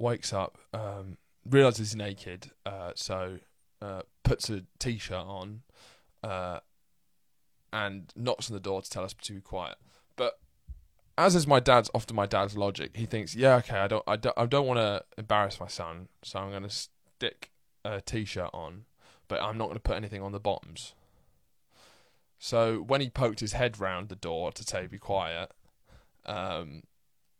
wakes up, um, realizes he's naked, uh, so uh, puts a t-shirt on, uh, and knocks on the door to tell us to be quiet. But as is my dad's, often my dad's logic, he thinks, yeah, okay, I don't, I don't, I don't want to embarrass my son, so I'm going to stick a t-shirt on, but I'm not going to put anything on the bottoms. So when he poked his head round the door to say be quiet, um,